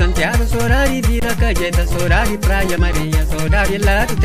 Santiago, Sorari, Vila Cayeta, Sorari, Praia Maria, Sorari, Lato